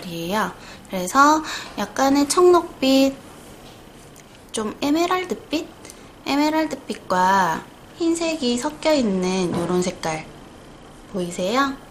빛깔이에요. 그래서 약간의 청록빛, 좀 에메랄드빛? 에메랄드빛과 흰색이 섞여 있는 이런 색깔 보이세요?